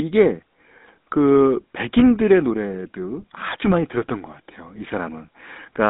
이게 그 백인들의 노래도 아주 많이 들었던 것 같아요. 이 사람은 그러니까